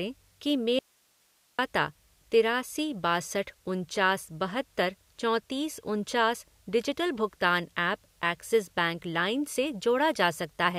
करें कि मेरा खाता तिरासी बासठ उनचास बहत्तर चोतीस उनचास डिजिटल भुगतान ऐप एक्सिस बैंक लाइन से जोड़ा जा सकता